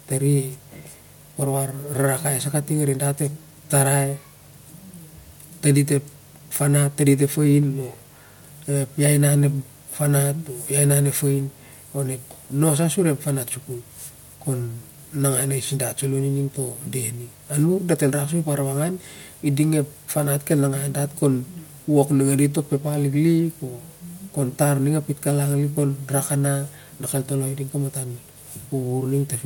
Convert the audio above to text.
Tari ep warwar ar rarakai sa kating arin dat ep tarai ep tandit ep farat o tandit ep fain ep iainan ep farat suku i kon nangan ais dat salo on i toh deh ning na dat rak sur ep arnangan i ding ep farat kel nan gan ais dat on i ningteh deh ning lar ep wok nig an toh papa liklik o kon tar ning a pit kalang lik na kel toloi i ding kamatan uhur tasup